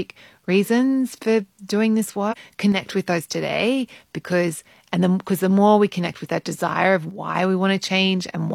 reasons for doing this work connect with those today because and then because the more we connect with that desire of why we want to change and